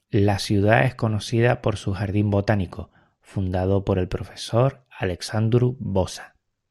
La ciudad es conocida por su jardín botánico, fundado por el profesor Alexandru Boza.